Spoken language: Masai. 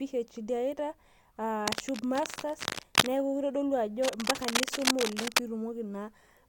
phd eita ashu master neeku kitodolu ajo mpaka nisuma oleng' pee itumoki naa